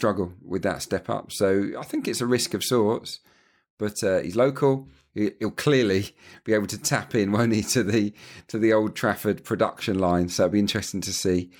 struggle with that step up. So I think it's a risk of sorts. But uh, he's local. He'll clearly be able to tap in, won't he, to the to the Old Trafford production line. So it'll be interesting to see